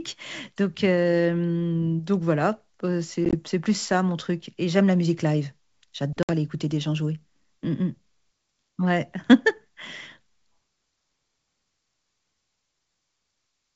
Donc, euh, donc voilà, Euh, c'est, c'est plus ça mon truc. Et j'aime la musique live. J'adore aller écouter des gens jouer. Mm, mm. Ouais.